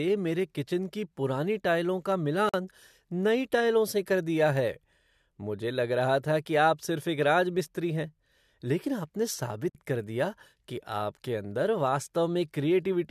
मेरे किचन की पुरानी टाइलों का मिलान नई टाइलों से कर दिया है। मुझे लग रहा था कि आप सिर्फ एक राजमिस्त्री हैं, लेकिन आपने साबित कर दिया कि आपके अंदर वास्तव में क्रिएटिविटी